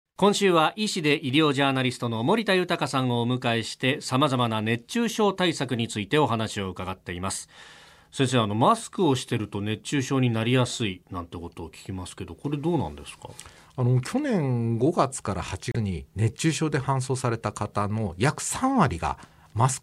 今週は医師で医療ジャーナリストの森田豊さんをお迎えして様々な熱中症対策についてお話を伺っています先生あのマスクをしてると熱中症になりやすいなんてことを聞きますけどこれどうなんですかあの去年5月から8に熱中症で搬送された方の約3割がマス